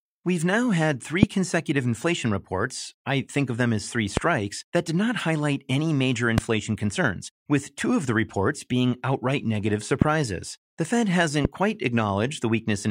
We've now had three consecutive inflation reports, I think of them as three strikes, that did not highlight any major inflation concerns, with two of the reports being outright negative surprises. The Fed hasn't quite acknowledged the weakness in